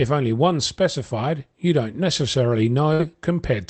If only one's specified, you don't necessarily know compared